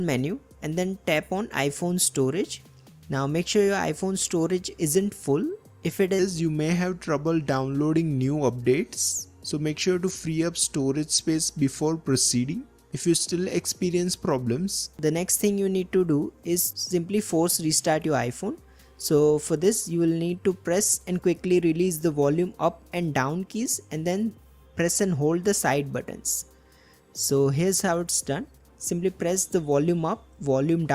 menu and then tap on iPhone storage. Now make sure your iPhone storage isn't full. If it is, you may have trouble downloading new updates. So make sure to free up storage space before proceeding. If you still experience problems, the next thing you need to do is simply force restart your iPhone so for this you will need to press and quickly release the volume up and down keys and then press and hold the side buttons. So here's how it's done. Simply press the volume up, volume